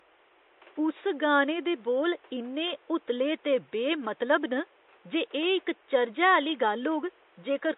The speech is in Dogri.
उस गाने दे बोल इन्ने उतले ते बेमतलब न जे एह् इक चर्जै आह्‌ली गल्ल होग जेकर